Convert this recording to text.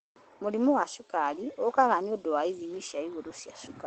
Mũrimũ wa cukari ũkaga nĩ ũndũ wa ithimia cia igũrũ cia